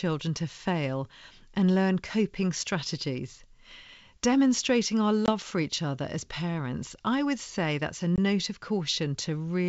children to fail and learn coping strategies. Demonstrating our love for each other as parents, I would say that's a note of caution to really